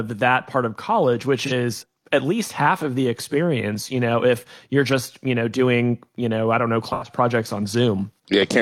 of that part of college which is at least half of the experience you know if you're just you know doing you know i don't know class projects on zoom yeah, it can't